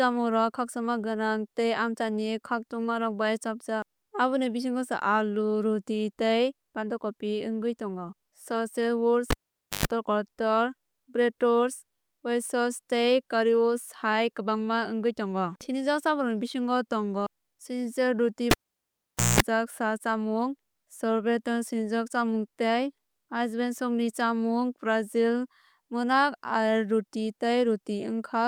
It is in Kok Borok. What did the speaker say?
chamungrok khakchangma gwnang gwnang tei amchaini khatungmarok bai chapjak. Aboni bisingo sa alu ruti tei bantakopi wngwi tongo. Sausage Wurst kotor kotor bratwrst weisswrst tei kariwrst hai kwbangma wngwi tongo. Sinijak chámungrokni bisingo tongo schnitzel ruti swprakjak sa chámung sauerbraten swngjak chámung tei eisbein sukni chámung. Pretzel mwnak rye ruti tei ruti wngkha